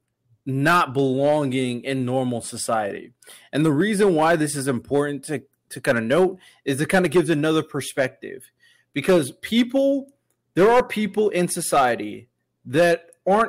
not belonging in normal society. And the reason why this is important to, to kind of note is it kind of gives another perspective because people, there are people in society that aren't